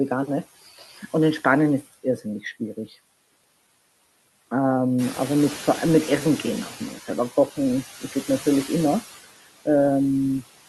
vegane. Und in Spanien ist es irrsinnig schwierig. Ähm, also mit, mit Essen gehen. Also man selber kochen geht natürlich immer. Ähm,